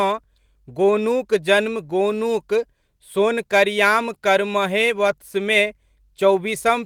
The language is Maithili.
गोनूक जन्म गोनूक सोनकरियाम करमहे वत्समे चौबीसम